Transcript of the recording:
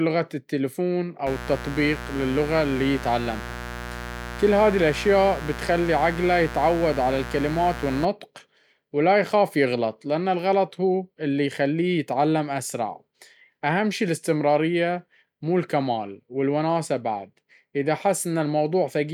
لغة التلفون أو التطبيقات للغة اللي يتعلمها. كل هالأشياء بتخلي عقله يتعود على الكلمات والنطق. ولا يخاف يغلط، لأن الغلط هو اللي يخليه يتعلم أسرع. أهم شي الاستمرارية، مو الكمال. والوناسة بعد، إذا حس إن الموضوع